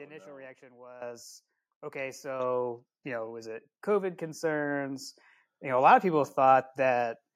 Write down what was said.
oh, initial no. reaction was, okay, so, you know, was it COVID concerns? You know, a lot of people thought that